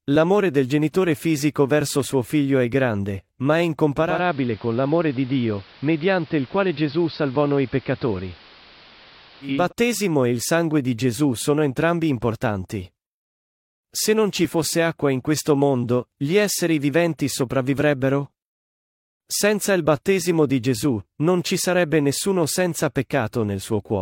L'amore del genitore fisico verso suo figlio è grande, ma è incomparabile con l'amore di Dio, mediante il quale Gesù salvò noi peccatori. Il battesimo e il sangue di Gesù sono entrambi importanti. Se non ci fosse acqua in questo mondo, gli esseri viventi sopravvivrebbero? Senza il battesimo di Gesù, non ci sarebbe nessuno senza peccato nel suo